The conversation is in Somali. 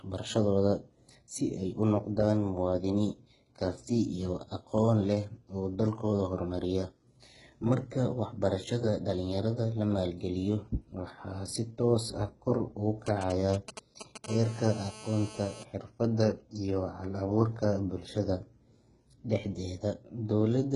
waxbarashadooda si ay u noqdaan muwaadini karti iyo aqoon leh oo dalkooda horumariya. Marka waxbarashada dhalinyarada la maalgeliyo, waxaa si toos ah kor ugu kacaya heerka aqoonta, xirfadda iyo hal-abuurka bulshada dhexdeeda. Dowladda